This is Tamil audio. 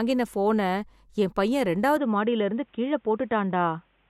வாங்கின போன என் பையன் ரெண்டாவது மாடியில இருந்து கீழே போட்டுட்டான் டா.